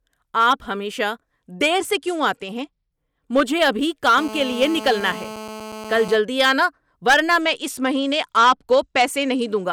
آپ ہمیشہ دیر سے کیوں آتے ہیں؟ مجھے ابھی کام کے لیے نکلنا ہے! کل جلدی آنا ورنہ میں اس مہینے آپ کو پیسے نہیں دوں گا۔